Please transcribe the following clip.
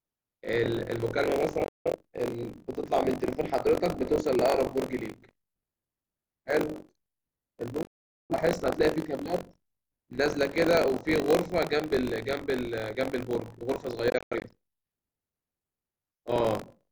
ال- المكالمة مثلا ال- بتطلع من تليفون حضرتك بتوصل لأقرب برج ليك حلو البرج لاحظت هتلاقي فيه كابلات نازلة كده وفي غرفة جنب ال جنب ال جنب البرج غرفة صغيرة كده اه